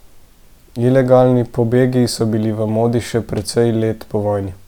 Ilegalni pobegi so bili v modi še precej let po vojni.